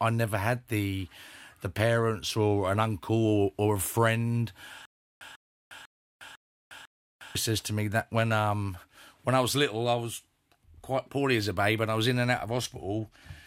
I, never had the the parents or an uncle or, or a friend. always says to me that when um, when I was little, I was quite poorly as a babe, and I was in and out of hospital